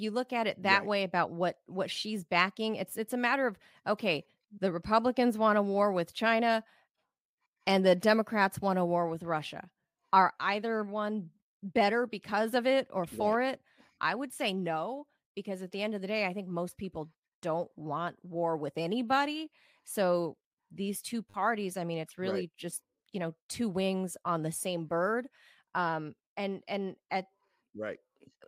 you look at it that right. way about what what she's backing, it's it's a matter of okay, the Republicans want a war with China, and the Democrats want a war with Russia. Are either one better because of it or for yeah. it? I would say no, because at the end of the day, I think most people don't want war with anybody. So these two parties, I mean, it's really right. just you know two wings on the same bird. Um, and and at right